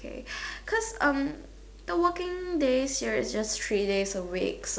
okay cause um cause the working days here is just three days a week